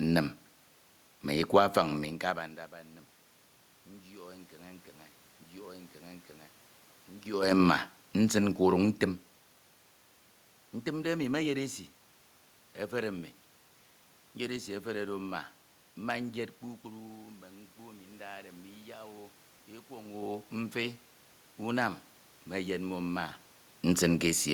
nnim ma ikka afañ mmi nkabande nnim nyoie nkeñe nkeñe yoie nkeñe nkeñe, nyoie mma nsin ke udọñ ntim, ntimde emi mmeyed esi efere mmi, nyed esi efere oro mma. Mmanyed kpukpru mme mkpo emi ndide, mme iyakooo, ekwañ, mfi, unam, meyed mmo mma nsim ke esi